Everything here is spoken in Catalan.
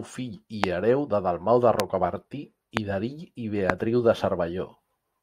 fill i hereu de Dalmau de Rocabertí i d'Erill i Beatriu de Cervelló.